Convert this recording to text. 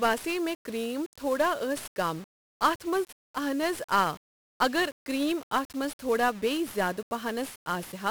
باسے مےٚ کِرٛیٖم تھوڑا ٲس کَم اَتھ منٛز اہَن حظ آ اگر کِرٛیٖم اَتھ منٛز تھوڑا بیٚیہِ زیادٕ پَہنَس آسہِا